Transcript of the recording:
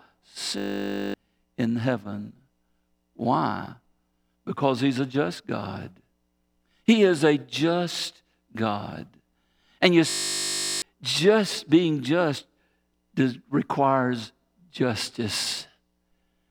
sin in heaven. Why? Because He's a just God. He is a just God. And you just being just does, requires justice.